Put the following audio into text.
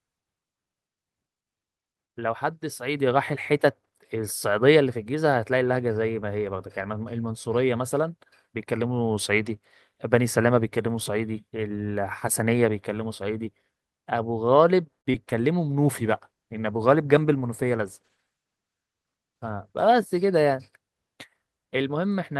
لو حد صعيدي راح الحتت الصعيديه اللي في الجيزه هتلاقي اللهجه زي ما هي برضه يعني المنصوريه مثلا بيتكلموا صعيدي بني سلامه بيتكلموا صعيدي الحسنيه بيتكلموا صعيدي ابو غالب بيتكلموا منوفي بقى ان ابو غالب جنب المنوفيه لازقه اه بس كده يعني المهم احنا